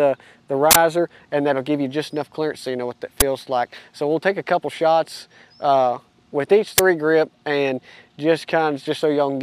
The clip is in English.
the, the riser, and that'll give you just enough clearance so you know what that feels like. So we'll take a couple shots uh, with each three grip and just kind of, just so y'all can